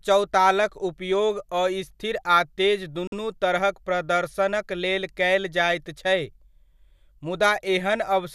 आड़ाचौतालक उपयोग अस्थिर आ तेज दुनू तरहक प्रदर्शनक लेल कयल जाइत छै, मुदा एहन